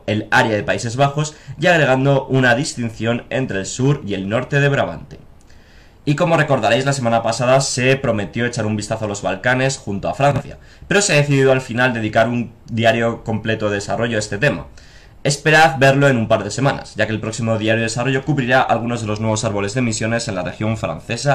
el área de Países Bajos y agregando una distinción entre el sur y el norte de Brabante. Y como recordaréis, la semana pasada se prometió echar un vistazo a los Balcanes junto a Francia, pero se ha decidido al final dedicar un diario completo de desarrollo a este tema. Esperad verlo en un par de semanas, ya que el próximo diario de desarrollo cubrirá algunos de los nuevos árboles de misiones en la región francesa